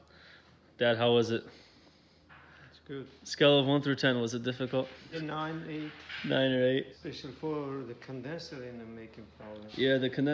Dad, how was it? It's good. Scale of 1 through 10, was it difficult? 9, 8. 9 or 8. Special for the condenser in the making problems. Yeah, the